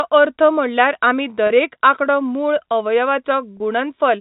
अर्थ म्हणल्यार आमी दरेक आंकडो मूळ अवयवाचो गुणनफल